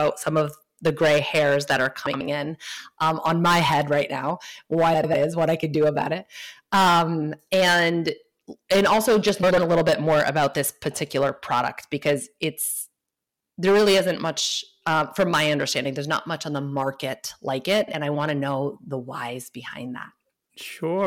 about some of the gray hairs that are coming in um, on my head right now, why that is, what I could do about it. Um, and and also just learn a little bit more about this particular product because it's there really isn't much uh, from my understanding there's not much on the market like it and i want to know the whys behind that sure